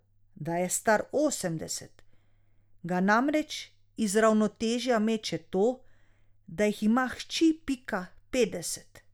da je star osemdeset, ga namreč iz ravnotežja meče to, da jih ima hči Pika petdeset.